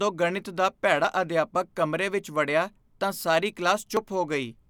ਗਣਿਤ ਦਾ ਭੈੜਾ ਅਧਿਆਪਕ ਕਮਰੇ ਵਿੱਚ ਵੜਿਆ ਤਾਂ ਸਾਰੀ ਕਲਾਸ ਚੁੱਪ ਹੋ ਗਈ।